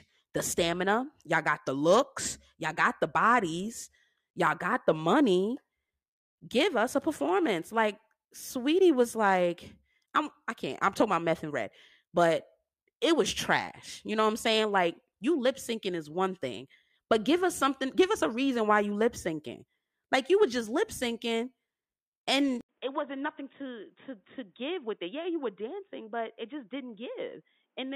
the stamina, y'all got the looks, y'all got the bodies, y'all got the money. Give us a performance. Like Saweetie was like, I'm I can't, I'm talking about meth and red, but it was trash. You know what I'm saying? Like you lip syncing is one thing, but give us something, give us a reason why you lip syncing. Like you were just lip syncing and it wasn't nothing to to to give with it. Yeah, you were dancing, but it just didn't give. And